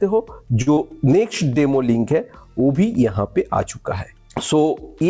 हो जो next demo link है वो भी यहाँ पे आ चुका है सो so, ये